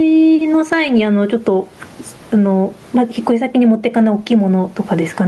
しの際に、あの、ちょっと、あの、まあ、引っ越し先に持ってかない大きいものとかですか